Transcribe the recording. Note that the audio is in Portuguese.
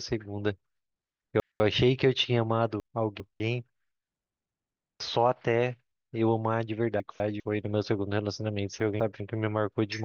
segunda. Eu achei que eu tinha amado alguém só até eu amar de verdade, que foi no meu segundo relacionamento, sabe? Foi alguém que me marcou